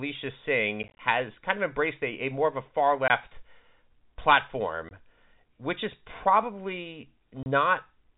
Felicia Singh, has kind of embraced a, a more of a far left platform, which is probably not,